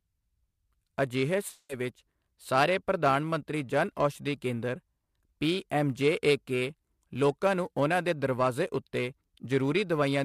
ਅਜਿਹੇ ਵਿੱਚ ਸਾਰੇ ਪ੍ਰਧਾਨ ਮੰਤਰੀ ਜਨ ਔਸ਼ਧੀ ਕੇਂਦਰ ਪੀਐੱਮਜੇਏਕੇ ਲੋਕਾਂ ਨੂੰ ਉਨ੍ਹਾਂ ਦੇ ਦਰਵਾਜ਼ੇ ਉੱਤੇ ਜ਼ਰੂਰੀ ਦਵਾਈਆਂ